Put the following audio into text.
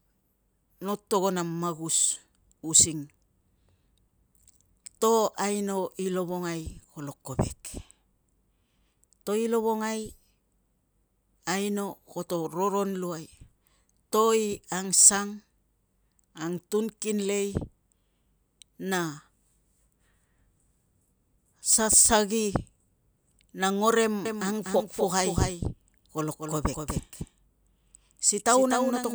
no togon a magus using to aino i lovongai kolo kovek. To i lovongai aino koto roron luai, to i angsang, angtunkinlei, si tun ang noto